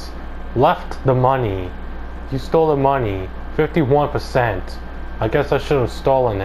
left the money. You stole the money. Fifty-one percent. I guess I should have stolen